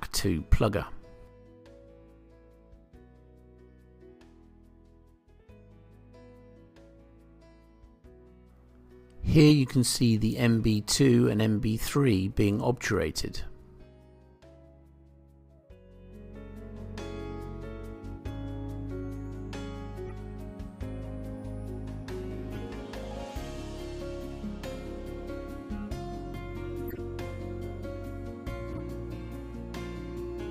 Machtou plugger. Here you can see the MB2 and MB3 being obturated.